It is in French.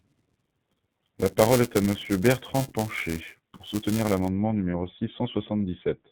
La parole est à Monsieur Bertrand Pancher, pour soutenir l’amendement numéro six cent soixante-dix-sept.